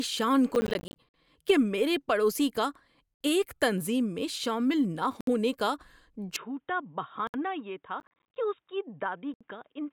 پریشان کن لگی کہ میرے پڑوسی کا ایک تنظیم میں شامل نہ ہونے کا جھوٹا بہانہ یہ تھا کہ اس کی دادی کا